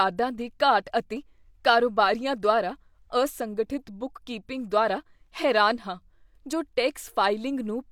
ਰਿਕਾਰਡਾਂ ਦੀ ਘਾਟ ਅਤੇ ਕਾਰੋਬਾਰੀਆਂ ਦੁਆਰਾ ਅਸੰਗਠਿਤ ਬੁੱਕਕੀਪਿੰਗ ਦੁਆਰਾ ਹੈਰਾਨ ਹਾਂ ਜੋ ਟੈਕਸ ਫਾਈਲਿੰਗ ਨੂੰ